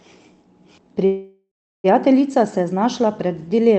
Prijateljica se je znašla pred dilemo.